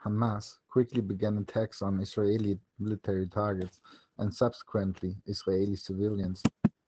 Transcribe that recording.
Hamas quickly began attacks on Israeli military targets, and subsequently, Israeli civilians.